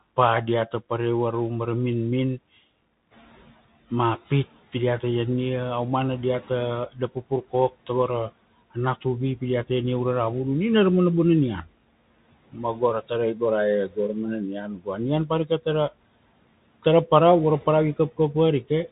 pa dia ta pare varurung ma ra minmin, ma a pit pi dia ta iania, a umana dia ta, da pupur kok ta go ra nasuvi pi dia ta iania ure ra vudu, nina ra mana bona nian. Ma go ra tarai go rae go ra mana nian go, anian parika ta ra parau, go ra parau i kapkap varike.